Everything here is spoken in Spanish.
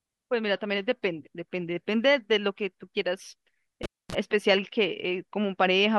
Pues mira, también es depende, depende, depende de lo que tú quieras, especial que eh, como pareja,